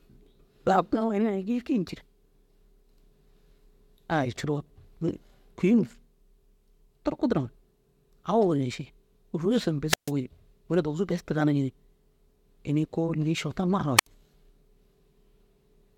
tabtono ini ñirg a cîroo kûyin turku durrin aũ wugirene ši rôzi bes wugi. Mire dugusu bes taganigi ni ini kôoli Šeitan mura wahid